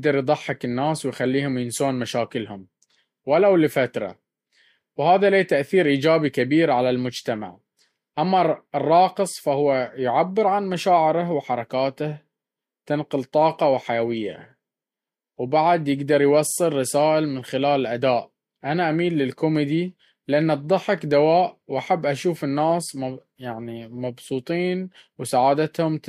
يقدر يضحك الناس ويخليهم ينسون مشاكلهم ولو لفترة، وهذا له تأثير إيجابي كبير على المجتمع. أما الراقص، فهو يعبر عن مشاعره وحركاته تنقل طاقة وحيوية، وكمان يقدر يوصل رسائل من خلال الأداء. أنا أميل للكوميدي، لأنه الضحك دواء، وأحب أشوف الناس مبسوطين وسعادتهم